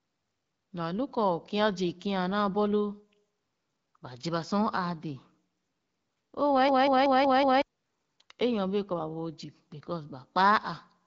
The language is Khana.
lo alu kɔ o kià zii kia a naa borloo ba ziba sor o āā dee o wɛɛ é nyor bee kɔ ba bee a zib because ba kpa a